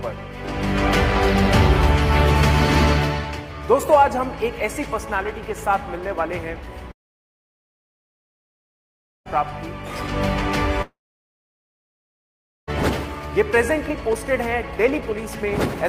ऊपर दोस्तों आज हम एक ऐसी पर्सनालिटी के साथ मिलने वाले हैं प्राप्त की ये प्रेजेंटली पोस्टेड हैं दिल्ली पुलिस में